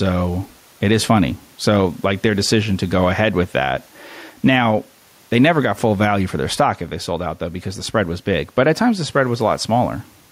so it is funny. So, like their decision to go ahead with that. Now, they never got full value for their stock if they sold out, though, because the spread was big. But at times, the spread was a lot smaller.